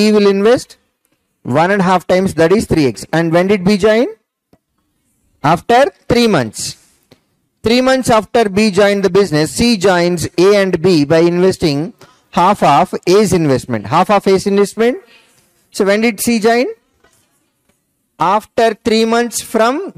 B will invest one and a half times that is 3x. And when did B join? After 3 months. 3 months after B joined the business, C joins A and B by investing half of A's investment. Half of A's investment. So when did C join? after 3 months from